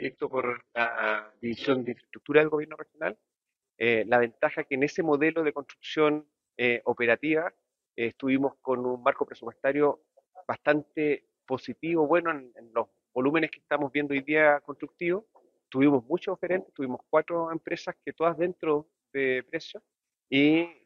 proyecto por la División de Infraestructura del Gobierno Regional. Eh, la ventaja que en ese modelo de construcción eh, operativa eh, estuvimos con un marco presupuestario bastante positivo, bueno, en, los volúmenes que estamos viendo hoy día constructivos. Tuvimos muchos oferentes, tuvimos cuatro empresas que todas dentro de precios y